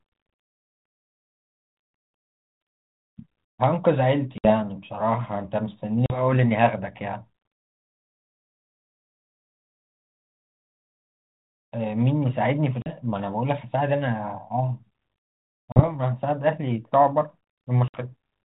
هنقذ عيلتي يعني بصراحة انت مستنيني اقول اني هاخدك يعني آه مين يساعدني في ده ما انا بقول لك هساعد انا اه اه ما هساعد اهلي يطلعوا بره إيه المشكلة